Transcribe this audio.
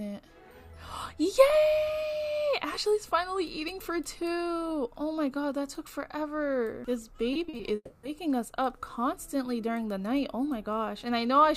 Yay! Ashley's finally eating for two. Oh my god, that took forever. This baby is waking us up constantly during the night. Oh my gosh. And I know I